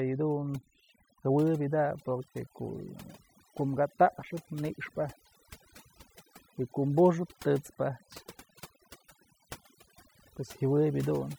yëdun jëwebyë da'a porque ko'o dun kom ka taxëp ni'ixpë a'ax y kom buxëp tët'spë a'axë pues jawëp jedun.